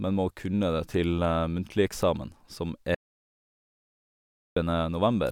Men må kunne det til muntligeksamen, som tjuende november.